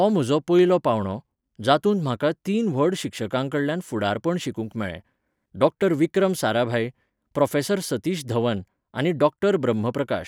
हो म्हजो पयलो पांवडो, जातूंत म्हाका तीन व्हड शिक्षकां कडल्यान फुडारपण शिकूंक मेळ्ळें डॉ विक्रम साराभाई, प्रो सतीश धवन आनी डॉ ब्रह्म प्रकाश.